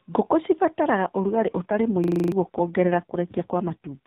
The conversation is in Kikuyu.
Ngũkũ cibataraga ũrugarĩ ũtarĩ mũingĩ nĩguo kuongerera kũrekia kwa matumbĩ.